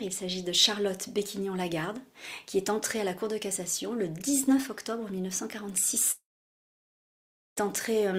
Il s'agit de Charlotte Béquignon-Lagarde, qui est entrée à la Cour de cassation le 19 octobre 1946. entrée